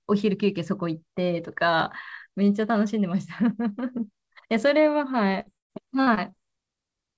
お昼休憩そこ行ってとか、めっちゃ楽しんでました。いや、それは、はい。はい。